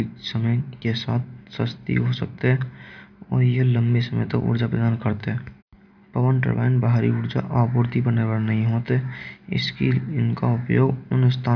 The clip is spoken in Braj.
समय के साथ सस्ती हो सकते हैं और यह लंबे समय तक ऊर्जा प्रदान करते हैं। पवन तनयन बाहरी ऊर्जा आपूर्ति पर निर्भर नहीं होते। इसकी इनका उपयोग उन स्थान